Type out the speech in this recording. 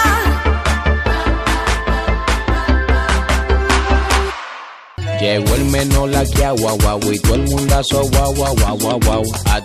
Llegó el menor la que agua, y todo el mundazo guau, guau, guau, guau.